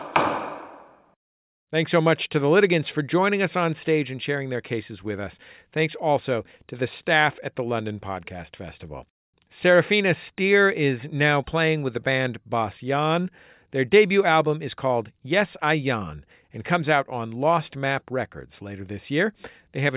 Thanks so much to the litigants for joining us on stage and sharing their cases with us. Thanks also to the staff at the London Podcast Festival. Serafina Steer is now playing with the band Bas Jan. Their debut album is called Yes I Jan and comes out on Lost Map Records later this year. They have